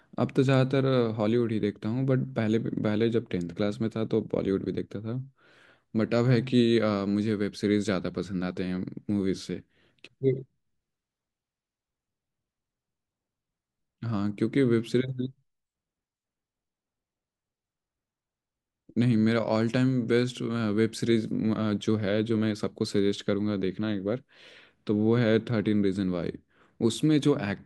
अब तो ज़्यादातर हॉलीवुड ही देखता हूँ बट पहले पहले जब टेंथ क्लास में था तो बॉलीवुड भी देखता था बट अब है कि अ, मुझे वेब सीरीज़ ज़्यादा पसंद आते हैं मूवीज़ से क्योंकि हाँ क्योंकि वेब सीरीज नहीं मेरा all time best web series जो है जो मैं सबको सजेस्ट करूँगा देखना एक बार तो वो है थर्टीन रीजन वाई उसमें जो